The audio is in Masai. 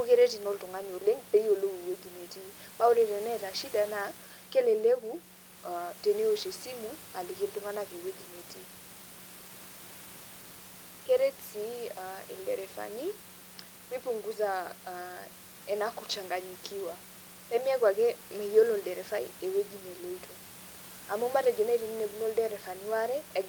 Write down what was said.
keret ina oltung'ani oleng, peyiolou ewueji netii. Pa ore teneeta shida naa, keleleku tenewosh esimu aliki iltung'anak ewueji netii. Keret si elderefani, pipunguza ena kuchanganyikiwa. Pemeeku ake meyiolo olderefai ewueji neloito. Amu matejo nai teninepuno ilderefani waare, egira